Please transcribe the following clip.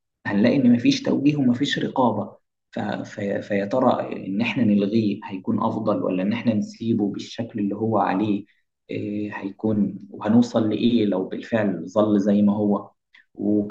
هنلاقي إن مفيش توجيه ومفيش رقابة ف- في- فيا ترى إن إحنا نلغيه هيكون أفضل ولا إن إحنا نسيبه بالشكل اللي هو عليه إيه هيكون وهنوصل لإيه لو بالفعل ظل زي ما هو وكمان